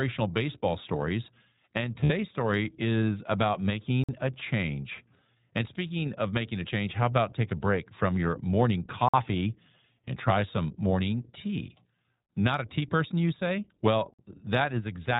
baseball stories, and today's story is about making a change. And speaking of making a change, how about take a break from your morning coffee and try some morning tea? Not a tea person, you say? Well, that is exactly